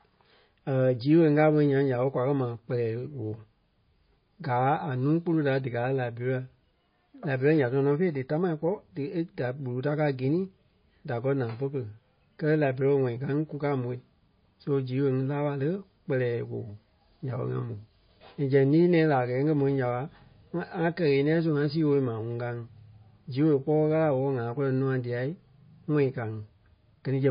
Zii woo ŋgaa môi nyaŋ nya ɓé kwa kɛ́ ma kpɛlɛɛ woo. Gaa a nuu-kpune da díkaa Liberia. Liberia nyaa tɔnɔ nɔ fe dí támaa kpɔ́ dí e- da gbulu ta ka Guinea da kɔɔ naa po-pere. Kɛ́lɛ Liberia ŋ̀ɔi kaa ŋí kukaa môi. So zii woo ŋi láa ɓa le, kpɛlɛɛ woo nya ɓé ŋa mó. And zɛŋ lîi nɛ̃ɛ la a gɛɛ ŋa mó nya ŋa- ŋa kɛ ɣeniɛi su ŋa sii woo maa ŋuŋ kaa ŋí. Zii woo kpɔ́ɔ Ɣâla e wɔ́lɔ ŋaa kɔlɔ nûa dia ŋ́ɔi ka ŋí. Gɛ ni sɛŋ